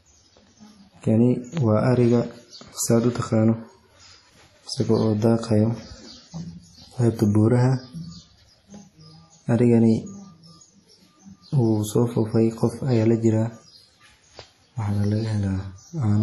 Kani waa ariga sidad utaqano asago dhaqayo xebta buraha, arigani wuu sofofay qef aya lajiraa waxa laga hela caanaha